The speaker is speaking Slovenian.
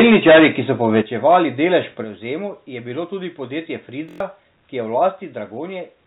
delničarji, ki so povečevali delež v prevzemu, je bilo tudi podjetje Fridra, ki je v lasti Dragonje